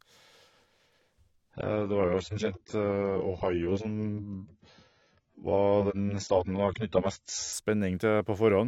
Det var jo som kjent Ohio som var den staten det var knytta mest spenning til på forhånd.